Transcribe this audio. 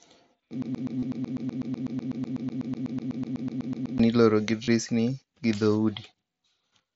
iloro gi dirisni gi dho udi